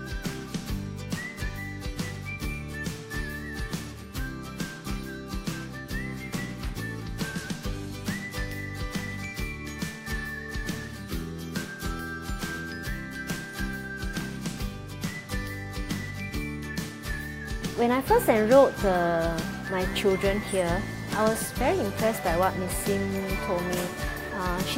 When I first enrolled uh, my children here, I was very impressed by what Miss Sim told me. Uh, she's